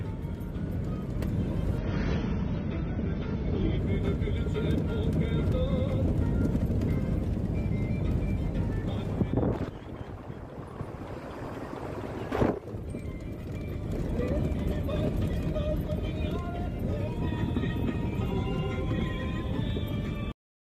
Okay.